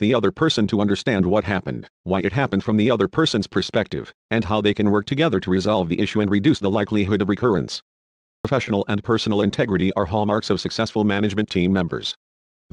the other person to understand what happened, why it happened from the other person's perspective, and how they can work together to resolve the issue and reduce the likelihood of recurrence. Professional and personal integrity are hallmarks of successful management team members.